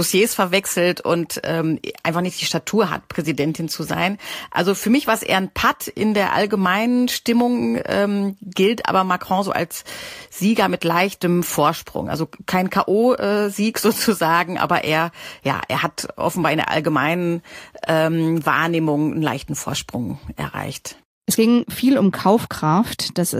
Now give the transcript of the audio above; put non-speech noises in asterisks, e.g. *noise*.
Dossiers verwechselt und ähm, einfach nicht die Statur hat, Präsidentin zu sein. Also für mich war es eher ein Patt in der allgemeinen Stimmung, ähm, gilt aber Macron so als Sieger mit leichtem Vorsprung. Also kein K.O.-Sieg *laughs* sozusagen, aber er, ja, er hat offenbar in der allgemeinen ähm, Wahrnehmung einen leichten Vorsprung erreicht. Es ging viel um Kaufkraft. Das